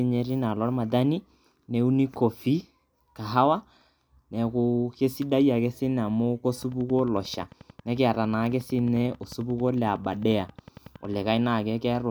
ninye teinaalo olmajani, neuni coffee, kahawa neeku kesidai ake sii ninye amu kosupuko losha. Nikiyata naake sii ninye osupuko le Aberdare olikae naa keeta